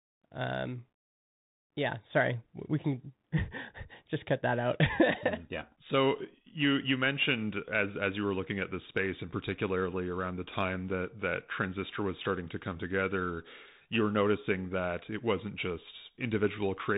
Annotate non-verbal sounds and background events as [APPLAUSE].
Um, yeah, sorry. We can [LAUGHS] just cut that out. [LAUGHS] Um, yeah. So you you mentioned as as you were looking at this space, and particularly around the time that that transistor was starting to come together, you were noticing that it wasn't just individual creators